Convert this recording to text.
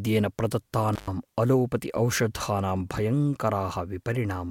प्रदत्तानाम् अलोपतिऔषधानां भयङ्कराः विपरिणामाः